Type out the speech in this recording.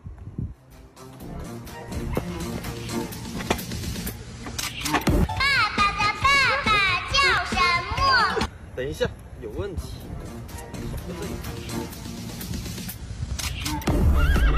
爸爸的爸爸叫什么？等一下，有问题。